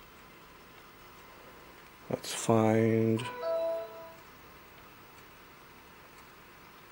Let's find...